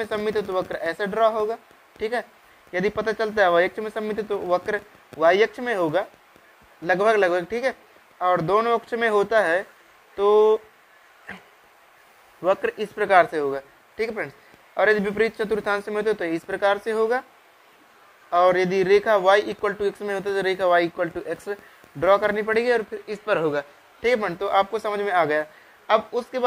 में सम्मिलित तो वक्र ऐसे ड्रा होगा ठीक है यदि पता चलता है वाई अक्ष में सम्मिलित तो वक्र वाई अक्ष में होगा लगभग लगभग ठीक है और दोनों अक्ष में होता है तो वक्र इस प्रकार से होगा ठीक है फ्रेंड्स और यदि विपरीत चतुर्थांश में होते तो इस प्रकार से होगा और यदि रेखा वाई इक्वल टू एक्स में होता है तो रेखा Y equal to X draw करनी पड़ेगी और फिर इस पर होगा ठीक है फ्रेंड तो आपको समझ में आ गया अब उसके